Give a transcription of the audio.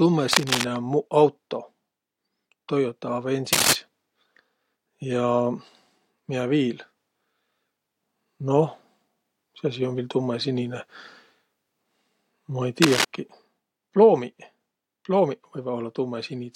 Tummõsinine um muq auto, Toyota Avensis. Ja miä viil? Noh, misasi um viil tummõsinine? Ma ei tiiäkiq. Ploomiq, ploomiq võivaq ollaq tummõsinidseq